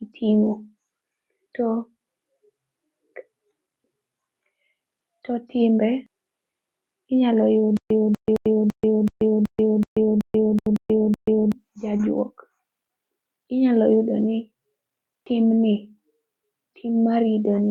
iting'o. To to timbe, inyalo yudo jajuok, inyalo yudo ni timni, tim mar idoni